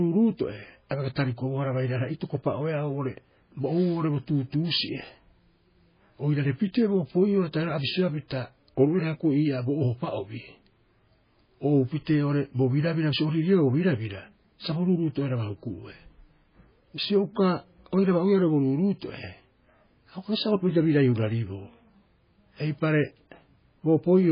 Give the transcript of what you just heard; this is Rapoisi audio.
ruuruutoo'e a bega tarikobohara baire areha itokopa'oea oo'ore bo ou'oo oo'ore bo tuutuusi'e oirare pitee bo opoi'oo a bisioea pita oru oira hioko'i ii'aa bo ohopa'obi o ouu pitee oo'ore bo biabira. Bisio o riiriiia bo birabira sa bo ruuruuto'eraba huku'ue. Bisio uka oiraba uiia oo'ore bo ruuruuto'e, a uka bai kasibaa sa o birabirai hurariboo. Eipare bo opoi'oo